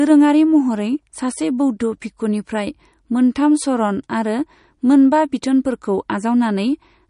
दोरोङारि महरै सासे बौद्ध भिक्षुनिफ्राय मोन्थाम शरण आरो मोनबा बिथोनफोरखौ आजावनानै,